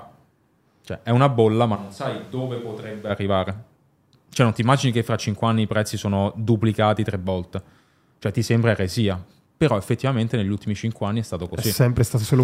Cioè è una bolla, ma non sai dove potrebbe arrivare. Cioè non ti immagini che fra cinque anni i prezzi sono duplicati tre volte. Cioè ti sembra eresia, però effettivamente negli ultimi cinque anni è stato così. È sempre stato solo